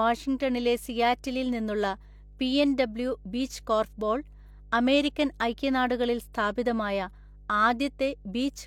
വാഷിങ്ടണിലെ സിയാറ്റിലിൽ നിന്നുള്ള PNW beach korfball American ഐക്യനാടുകളിൽ സ്ഥാപിതമായ ആദ്യത്തെ ബീച്ച്